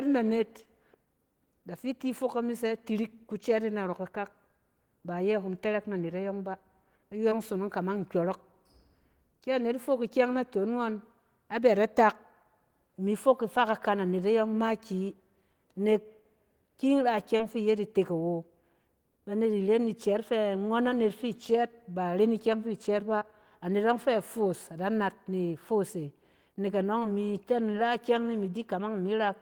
yin na anet da fi ti fok ami tsɛ tirik kucɛɛt e narↄ kakak ba iyɛ hom tɛrɛk na net ayↄng ba. I yↄng sonong kamang nkyↄrↄk. Kɛ anet fok ikyɛng naton ngↄn abɛ da tek, imi fok kafa kakan anet ayↄng makiyi. Nek kin ra kyɛng fi iyet itek awo, banet irẻn icɛɛt fɛ ngↄn anet fi icɛɛt, ba iren ikyɛng fi cɛɛt ba, anet ↄng fɛ foos, ade nat ni foos e. Nek anↄng imi tɛn ni nra kyɛng ni ni di kamang imi ra